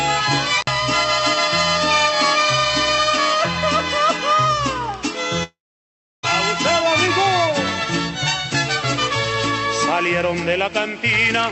Salieron de la cantina,